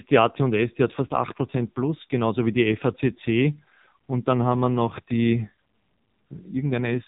ist die AT&S, die hat fast 8% plus, genauso wie die FACC. Und dann haben wir noch die, irgendeine ist,